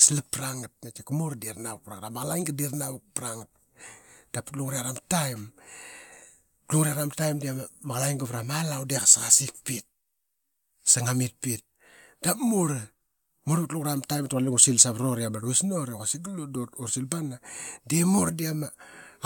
slap pra ngat. Ama qalanga dii qa navuk pr ngat. Da pat lungurera ma taim de ama qalanga vra ma alau dii sa qa sik, sa qa mit pit. Murl vat lungara ma taim ip taquarl lira ngu set sa vrut i ama gilta nuti quasik gal ut da iri sill bana dii murl dii ama